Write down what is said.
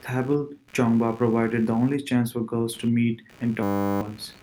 Thabal chongba provided the only chance for girls to meet and boys.